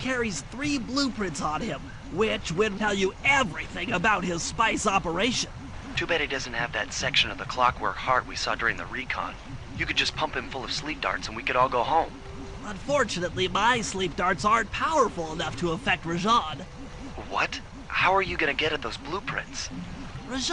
carries three blueprints on him, which, when tell you everything about his spice operation. Too bad he doesn't have that section of the clockwork heart we saw during the recon. You could just pump him full of sleep darts and we could all go home. Unfortunately, my sleep darts aren't powerful enough to affect Rajan. What? How are you gonna get at those blueprints? Rajan